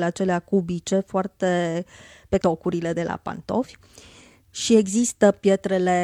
acelea cubice foarte, pe tocurile de la pantofi și există pietrele